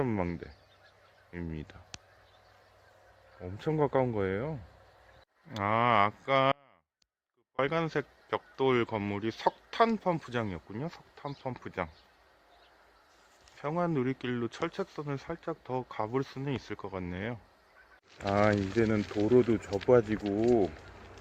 통일전망대입니다. 엄청 가까운 거예요. 아 아까 빨간색 벽돌 건물이 석탄 펌프장이었군요. 석탄 펌프장. 평안 누리길로 철책선을 살짝 더 가볼 수는 있을 것 같네요 아 이제는 도로도 좁아지고